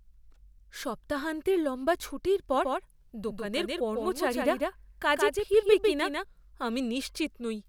সপ্তাহান্তের লম্বা ছুটির পর দোকানের কর্মচারীরা কাজে ফিরবে কিনা আমি নিশ্চিত নই!